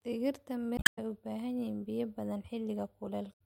Dhirta u baahan yihiin biyo badan xilliga kulaylka.